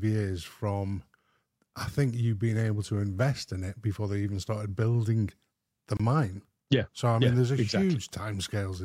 years from I think you have been able to invest in it before they even started building the mine. Yeah. So I mean, yeah, there's a exactly. huge timescales